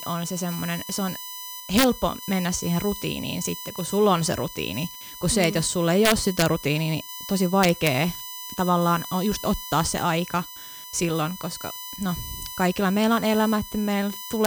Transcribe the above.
on se semmoinen, se on helppo mennä siihen rutiiniin sitten, kun sulla on se rutiini. Kun se, mm. että jos sulla ei ole sitä rutiiniä, niin tosi vaikea tavallaan just ottaa se aika silloin, koska no, kaikilla meillä on elämä, että meillä tulee